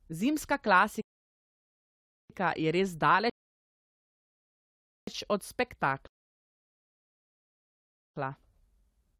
Zimska klasika je res daleč od spektakla.